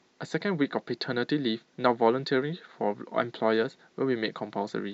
A second week of paternity leave now voluntary for employers will be made compulsory